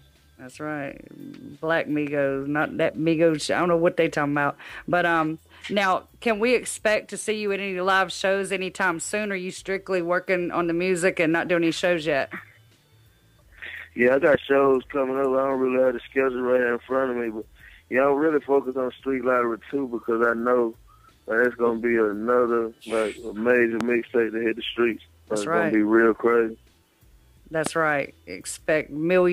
That's right. Black Migos, not that Migos. I don't know what they talking about. But um, now can we expect to see you at any live shows anytime soon? are you strictly working on the music and not doing any shows yet? Yeah, I got shows coming up. I don't really have the schedule right in front of me, but yeah, I'm really focused on Street Lottery 2 because I know that's gonna be another like a major mixtape to hit the streets. That's right. Gonna be real crazy. That's right. Expect millions